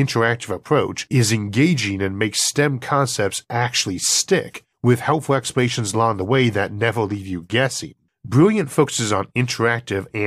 interactive approach is engaging and makes STEM concepts actually stick, with helpful explanations along the way that never leave you guessing. Brilliant focuses on interactive and